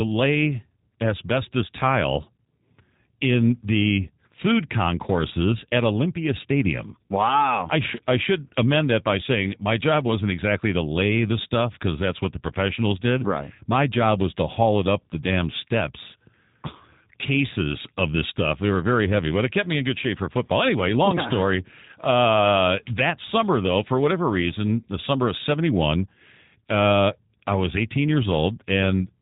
lay asbestos tile in the food concourses at Olympia Stadium. Wow. I, sh- I should amend that by saying my job wasn't exactly to lay the stuff because that's what the professionals did. Right. My job was to haul it up the damn steps. Cases of this stuff. They were very heavy, but it kept me in good shape for football. Anyway, long story. uh, that summer, though, for whatever reason, the summer of 71, uh, I was 18 years old and